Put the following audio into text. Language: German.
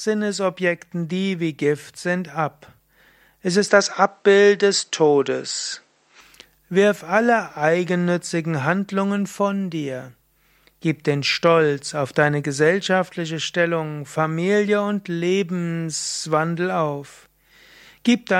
Sinnesobjekten, die wie Gift sind, ab. Es ist das Abbild des Todes. Wirf alle eigennützigen Handlungen von dir. Gib den Stolz auf deine gesellschaftliche Stellung, Familie und Lebenswandel auf. Gib